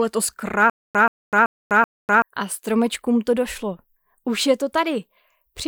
letos krásné A stromečkům to došlo. Už je to tady,